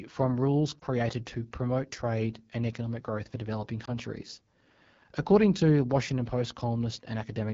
from rules created to promote trade and economic growth for developing countries. According to Washington Post columnist and academic